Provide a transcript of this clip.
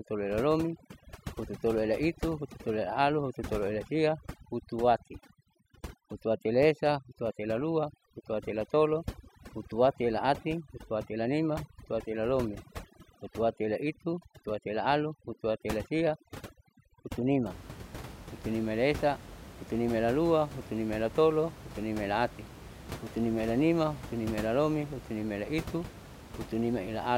hututoloela lomi, hututoloela itu, hututoloela alu, hututoloela sia, hutuati, hutuatiela esa, hutuatiela lua, hutuatiela tolo, hutuatiela ati, hutuatiela nima, hutuatiela lomi, hutuatiela itu, hutuatiela alu, hutuatiela sia, hutunima, hutunimaela esa, hutunimaela lua, hutunimaela tolo, hutunimaela ati, hutunimaela nima, hutunimaela lomi, hutunimaela itu, hutunimaela